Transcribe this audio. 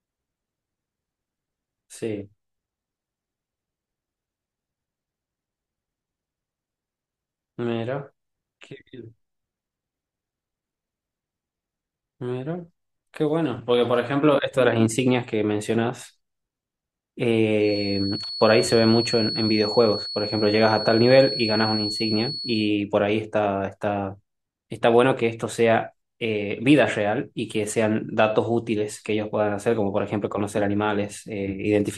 Sí, mira, qué bien. Mira, qué bueno. Porque, por ejemplo, esto de las insignias que mencionas. eh, por ahí se ve mucho en, en videojuegos. Por ejemplo, llegas a tal nivel y ganas una insignia y por ahí está, está, está bueno que esto sea eh, vida real y que sean datos útiles que ellos puedan hacer, como por ejemplo conocer animales, eh,